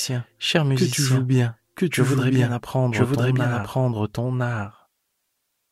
Cher musicien, que tu joues bien, je voudrais bien apprendre ton art.